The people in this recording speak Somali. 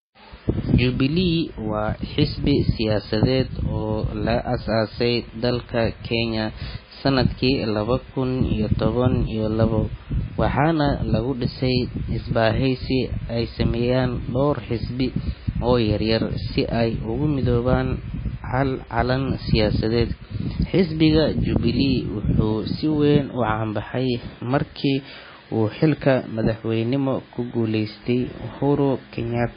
Jubilee waa xisbi siyaasadeed oo laga aasaasay dalka Kenya sanadkii laba kun iyo toban iyo labo, waxaana lagu dhisay isbahaysi ay sameeyeen dhowr xisbi oo yaryar si ay ugu midoobaan hal calan siyaasadeed. Xisbiga Jubilee wuxuu si weyn u caan baxay markii uu xilka madaxweynenimo ku guuleystay Uhuru Kenyatta